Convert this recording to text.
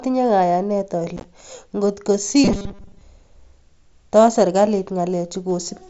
otinye kayanet ale ngotko sir to serkalit ngalechu kosubkei